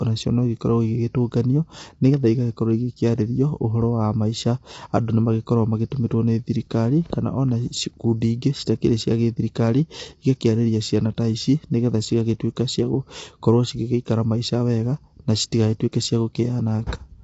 onacio no ĩgĩkoragwo igĩgĩtũnganio nĩ getha ĩgagĩkorwo igĩkĩarĩrio ũhoro wa maica. Andũ nĩmagĩkoragwo matũmĩtwo ni thirikari, kana ona ikundi ingĩ citakĩrĩ cia gĩthirikari igakĩarĩria ciana ta ici nĩ getha cigagĩtwĩka cia gũkorwo cigĩgĩikara maica wega, na citigagĩtũĩke cia gũkĩyananga.